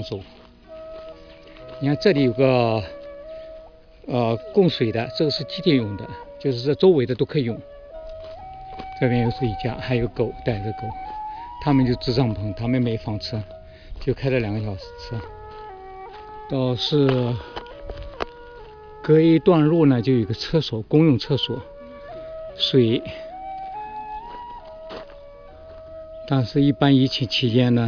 手。你看这里有个，呃，供水的，这个是机电用的，就是这周围的都可以用。这边又是一家，还有狗带着狗，他们就支帐篷，他们没房车，就开了两个小时车。倒是隔一段路呢，就有个厕所，公用厕所，水。但是，一般疫情期间呢。